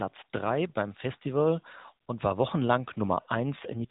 Platz drei beim Festival und war wochenlang Nummer eins in